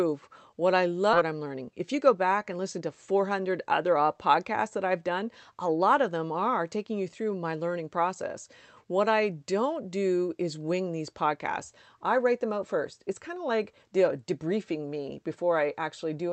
What I love what I'm learning. If you go back and listen to 400 other uh, podcasts that I've done, a lot of them are taking you through my learning process. What I don't do is wing these podcasts. I write them out first. It's kind of like you debriefing me before I actually do